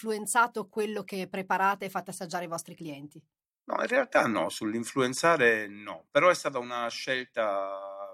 influenzato quello che preparate e fate assaggiare i vostri clienti? No, in realtà no, sull'influenzare no, però è stata una scelta